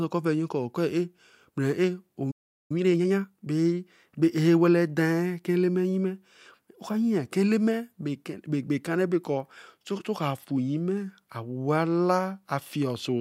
koffea agin oko eah. owi ye yeyan. Toro